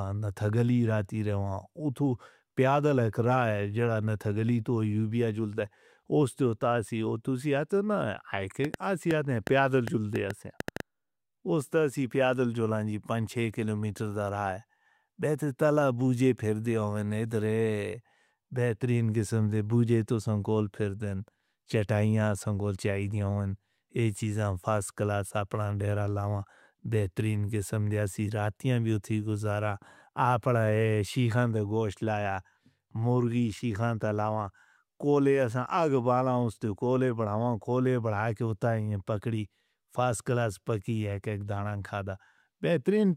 نہ تھگلی راتی ریواں اُتھو پیدل ہک رہا ہے۔ جڑا نہ تھگلی تو یوبیا جُلتے ہے۔ اوہ تو تاں سی، اوہ تو سی اَت نہیں پیدل جُلتے ہے ایسے اُس تاں سی پیدل چلنا جی پنج چھ کلو میٹر۔ دے تو تالا بُجھے پھیر دے بہترین قسم دے بُجھے تو سانکول پھیر دے چٹائیاں سانکول چائی دی ایہ چیز فاسٹ کلاس ساپرا ڈیرہ لاواں بہترین قسم جیاسی راٹھیاں وی اُٹھی گزارا آ پڑا اے شریکانت گوشت لایا مرغی شریکانت لاواں کھولے ایسا آگ والا اُس نے کھولے بڑھاوا کھولے بڑھا کے اُٹھایں گے پکڑی فاسٹ کلاس پکی اک اک دانہ کھادا بہترین